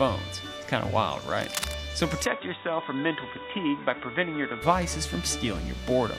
phones. It's kind of wild, right? So protect yourself from mental fatigue by preventing your devices from stealing your boredom